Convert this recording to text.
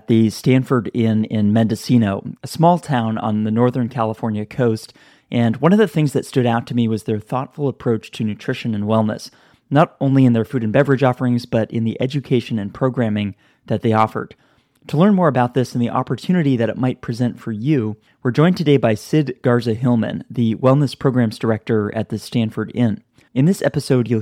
the Stanford Inn in Mendocino, a small town on the Northern California coast. And one of the things that stood out to me was their thoughtful approach to nutrition and wellness, not only in their food and beverage offerings, but in the education and programming that they offered. To learn more about this and the opportunity that it might present for you, we're joined today by Sid Garza Hillman, the Wellness Programs Director at the Stanford Inn. In this episode, you'll